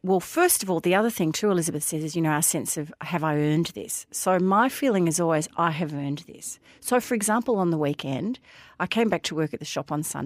well, first of all, the other thing too, Elizabeth says is you know our sense of have I earned this. So my feeling is always I have earned this. So for example, on the weekend, I came back to work at the shop on Sunday,